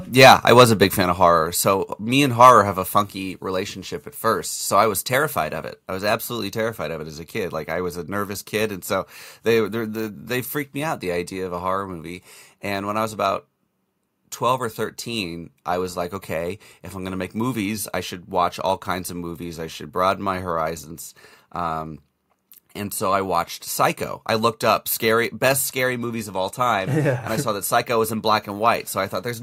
Yeah, I was a big fan of horror. So, me and horror have a funky relationship at first. So, I was terrified of it. I was absolutely terrified of it as a kid. Like, I was a nervous kid. And so, they, they freaked me out, the idea of a horror movie. And when I was about 12 or 13, I was like, okay, if I'm going to make movies, I should watch all kinds of movies. I should broaden my horizons. Um, and so I watched Psycho. I looked up scary best scary movies of all time, yeah. and I saw that Psycho was in black and white. So I thought there's